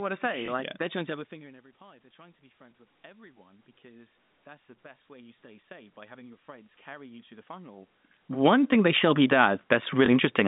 what I say. Like yeah. they're trying to have a finger in every pie. They're trying to be friends with everyone because that's the best way you stay safe by having your friends carry you to the funnel. One thing they Shelby does that's really interesting